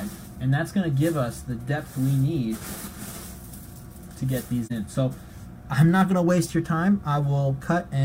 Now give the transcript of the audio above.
and that's gonna give us the depth we need to get these in. So I'm not gonna waste your time. I will cut